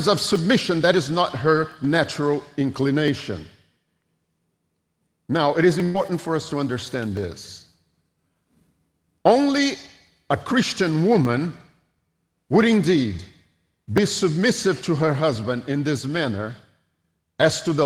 of submission, that is not her natural inclination. Now, it is important for us to understand this. Only a Christian woman would indeed be submissive to her husband in this manner as to the Lord,